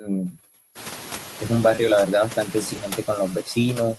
Es un barrio, la verdad, bastante exigente con los vecinos